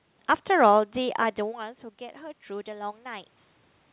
after all they are the ones who get her through the long nights